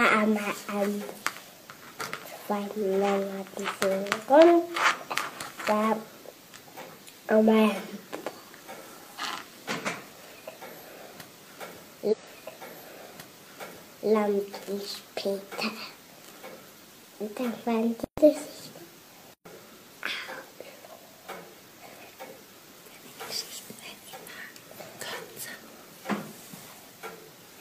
einmal am zweiten die diesen Grund. Da einmal ähm, Land ich später. Und dann wandte sich